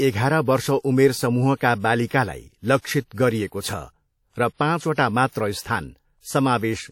एघार वर्ष उमेर समूहका बालिकालाई लक्षित गरिएको छ र पाँचवटा मात्र स्थान समावेश